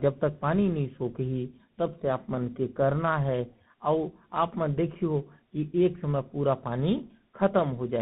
करे से पानी सोख लेही।